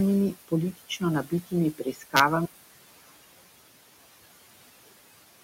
politično nabitimi preiskavami